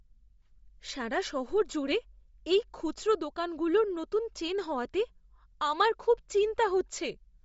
সারা শহর জুড়ে এই খুচরো দোকানগুলোর নতুন চেন হওয়াতে আমার খুব চিন্তা হচ্ছে,